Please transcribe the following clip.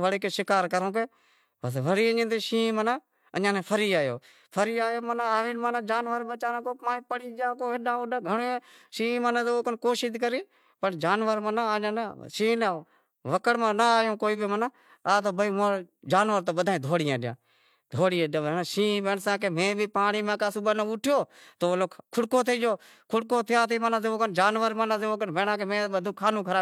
شیکار کروں پسے وڑی شینہں مناں ایئاں ناں فری آیو، فری آیو تو جانور وچارا کو دہوڑیا کو ایڈاں اوڈاں شینہں جووکر کوشش کری پر جانور ماناں شینہں ناں وکڑ ماں نا آیا مناں جانور تو بدہا ئی دہونڑیے گیا شینہں کیدہو کہ میں بھی مس پانڑی ماہ اوٹھیو کھڑکو تھئی گیو تو میں بدہو خانو خراب